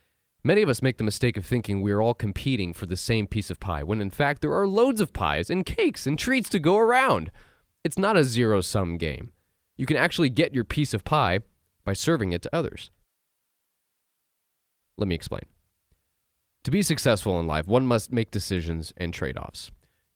Many of us make the mistake of thinking we are all competing for the same piece of pie, when in fact there are loads of pies and cakes and treats to go around. It's not a zero sum game. You can actually get your piece of pie by serving it to others. Let me explain. To be successful in life, one must make decisions and trade offs.